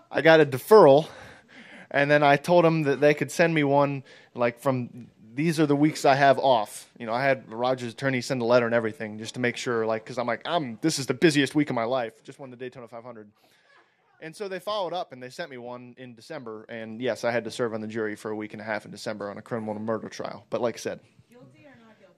I got a deferral, and then I told them that they could send me one like from these are the weeks I have off. You know, I had Roger's attorney send a letter and everything just to make sure, like, because I'm like, I'm this is the busiest week of my life. Just won the Daytona 500, and so they followed up and they sent me one in December. And yes, I had to serve on the jury for a week and a half in December on a criminal murder trial. But like I said, guilty or not guilty?